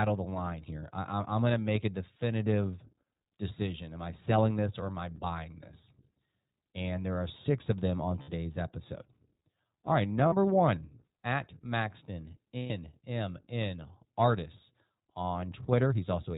the line here. I, am going to make a definitive decision. Am I selling this or am I buying this? and there are six of them on today's episode. All right, number one, at Maxton, NMN Artists on Twitter. He's also a